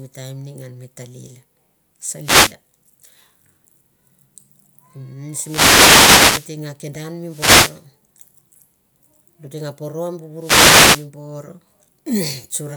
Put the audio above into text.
mi talil salila. Umm simi taim du tete ngan dolia ian mi bor, du tenga poro bu vurvur malana mi bor. tsurak